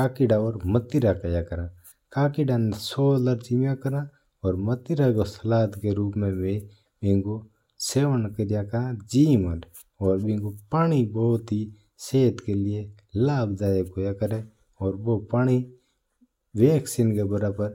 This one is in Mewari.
करा